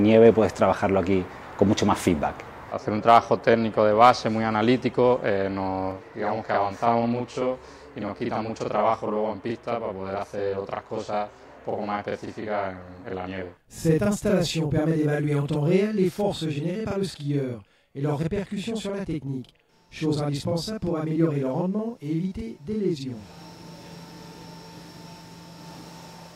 nieve puedes trabajarlo aquí con mucho más feedback. Hacer un trabajo técnico de base muy analítico, eh, nos, digamos que avanzamos mucho y nos quita mucho trabajo luego en pista para poder hacer otras cosas cette installation permet d'évaluer en temps réel les forces générées par le skieur et leurs répercussions sur la technique, chose indispensable pour améliorer le rendement et éviter des lésions.